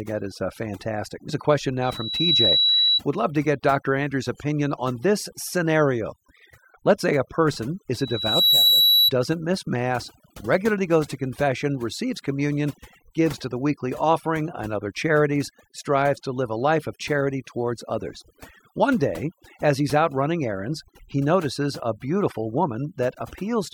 think that is uh, fantastic. Here's a question now from TJ. Would love to get Dr. Anders' opinion on this scenario. Let's say a person is a devout Catholic, doesn't miss Mass, regularly goes to confession, receives communion, gives to the weekly offering and other charities, strives to live a life of charity towards others. One day, as he's out running errands, he notices a beautiful woman that appeals